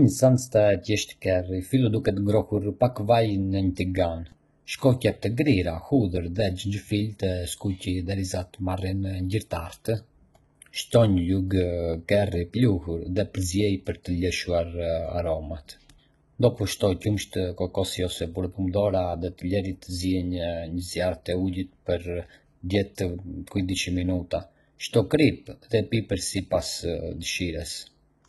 një salcë të thjeshtë kerri, fillo duke ngrohur pak vaj në një tigan. Shto qepë të grira, hudhër dhe xhenxhefil dhe skuqi derisa të marrin ngjyrë të artë. Shto një lugë kerri pluhur dhe përziej për të lëshuar aromat. Dopo, shto qumësht kokosi ose pure pumdora dhe lëri të ziejnë në zjarr të ulët për diet-quindici minuta. Shto kripë dhe piper sipas dëshirës.